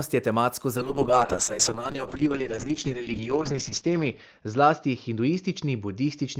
je tematsko zelo bogata, saj so nanjo vplivali različni religiozni sistemi, zlasti hinduistični, budistični